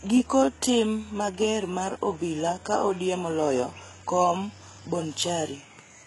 giko tim mager mar obila ka ODM oloyo kom ma Bonchari